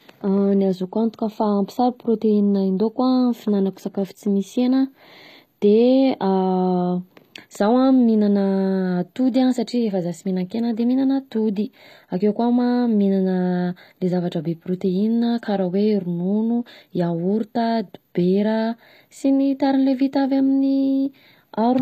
Ny azahoako antoka fa ampy sara proteina indaoko an am fihinanako sakafo sy misy hena, de zaho an mihinana atody satria efa za sy mihinan-kena de mihinana atody, akeo koa ma mihinana le zavatra be proteina karaha hoe: ronono, yaorta, dobera sy ny tariny le vita amin'ny